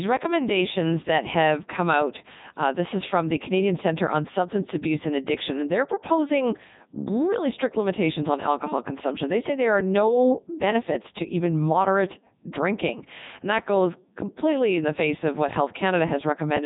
recommendations that have come out. Uh, this is from the Canadian Centre on Substance Abuse and Addiction, and they're proposing really strict limitations on alcohol consumption. They say there are no benefits to even moderate drinking, and that goes completely in the face of what Health Canada has recommended